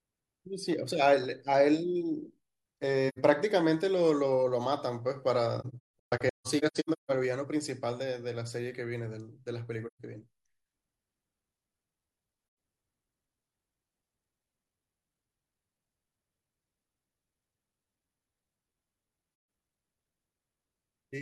Sí, sí, o sea, a él, a él, eh, prácticamente lo, lo, lo matan, pues, para, para que no siga siendo como el villano principal de, de la serie que viene, del- de, las películas que vienen.